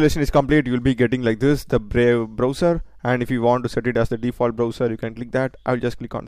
installation is complete you'll be getting like this the brave browser and if you want to set it as the default browser you can click that i'll just click on